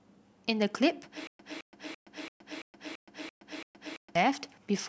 in the clip left before